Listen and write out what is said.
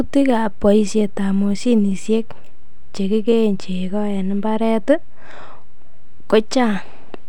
ab boisiet ab moshinishek che kigeen chego en mbaret kochang